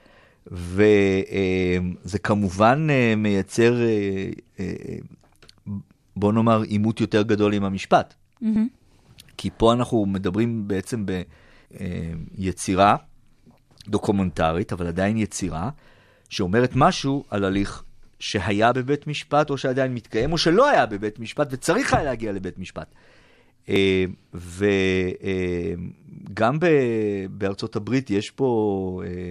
וזה כמובן מייצר בוא נאמר, עימות יותר גדול עם המשפט. Mm-hmm. כי פה אנחנו מדברים בעצם ביצירה אה, דוקומנטרית, אבל עדיין יצירה, שאומרת משהו על הליך שהיה בבית משפט, או שעדיין מתקיים, או שלא היה בבית משפט, וצריך היה להגיע לבית משפט. אה, וגם אה, בארצות הברית יש פה